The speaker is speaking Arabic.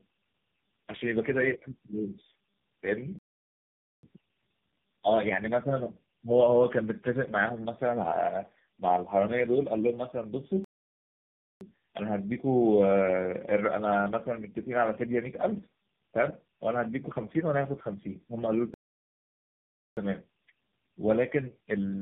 عشان يبقى كده إيه فلوس فاهمني؟ أه يعني مثلا هو هو كان متفق معاهم مثلا على مع الحرامية دول قال لهم مثلا بصوا أنا هديكوا آه، الر- أنا مثلا متفقين على فدية 100000 فاهم؟ وأنا هديكوا 50 وأنا هاخد 50 هم قالوا له تمام ولكن ال...